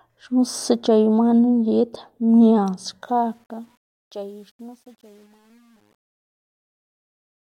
xnusa c̲h̲ey man knu ngid, mias xkakga c̲h̲ey xnusa c̲h̲ey man knu ngid, mias,